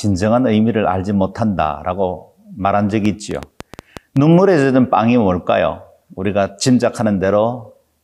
진정한 의미를 알지 못한다라고 말한 적이 있지요. 눈물에 젖은 빵이 뭘까요? 우리가 짐작하는 대로